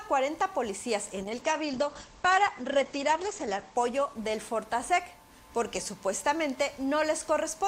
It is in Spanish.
40 policías en el Cabildo para retirarles el apoyo del Fortasec, porque supuestamente no les corresponde